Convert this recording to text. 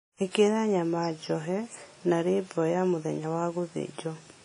Ĩkĩra nyama njohe na lĩbo ya mũthenya wa gũthĩnjwo